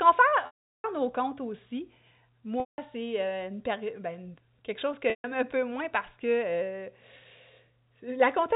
qu'on faire nos comptes aussi? Moi, c'est euh, ben, quelque chose que j'aime un peu moins parce que euh, la